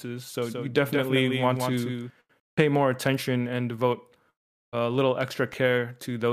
So you definitely want to pay more attention and devote a little extra care to those